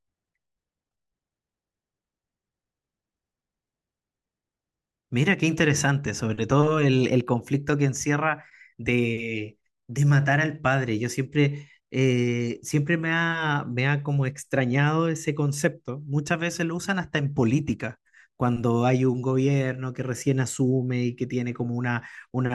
Mira, qué interesante, sobre todo el, el conflicto que encierra de, de matar al padre. Yo siempre, eh, siempre me ha, me ha como extrañado ese concepto. Muchas veces lo usan hasta en política, cuando hay un gobierno que recién asume y que tiene como una, una